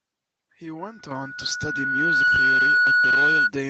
He went on to study music theory at the Royal